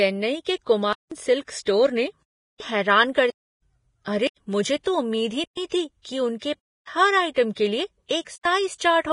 चेन्नई के Kumaran silk store ने हैरान कर अरे मुझे तो उम्मीद ही नहीं थी कि उनके हर आइटम के लिए एक साइज़ चार्ट